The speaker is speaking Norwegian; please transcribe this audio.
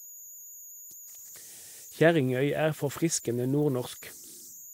Kjerringøy er forfriskende nordnorsk!